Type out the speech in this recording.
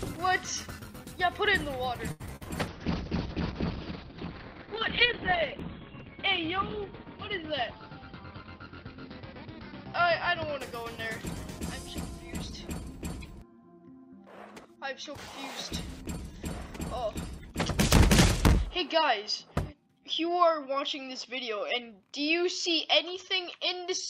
What? Yeah, put it in the water. What is that? Hey, yo, what is that? I I don't want to go in there. I'm so confused. I'm so confused. Oh. Hey guys, you are watching this video, and do you see anything in the